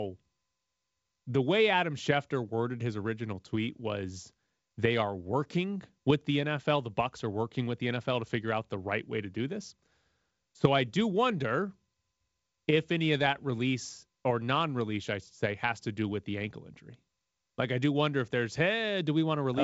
the way Adam Schefter worded his original tweet was they are working with the NFL. The Bucks are working with the NFL to figure out the right way to do this. So I do wonder if any of that release or non-release, I should say, has to do with the ankle injury. Like I do wonder if there's, hey, do we want to release